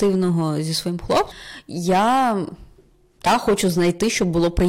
пенетративного зі своїм хлопцем. Я я хочу знайти, щоб було